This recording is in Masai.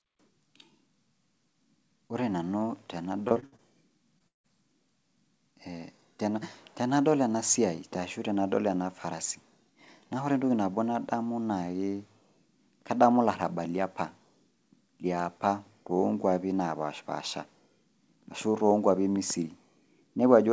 Ore nanu tenadol, eh tenadol enasiai ashu tenadol ena farasi naa ore entoki nabo nabo nadamu nai kadamu larrabali apa liapa toonkuapi napashpaasha ashu tonkuapi emisiri. Ninepu ajo